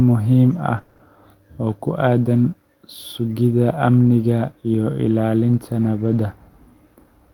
muhiim ah oo ku aaddan sugidda amniga iyo ilaalinta nabadda.